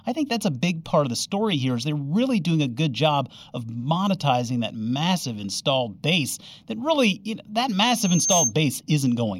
I think that's a big part of the story here is they're really doing a good job of monetizing that massive installed base that really you know, that massive installed base isn't going